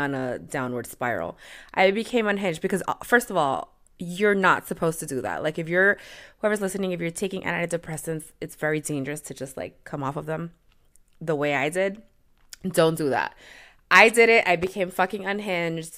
on a downward spiral. I became unhinged because uh, first of all, you're not supposed to do that. Like if you're whoever's listening, if you're taking antidepressants, it's very dangerous to just like come off of them the way I did. Don't do that. I did it. I became fucking unhinged.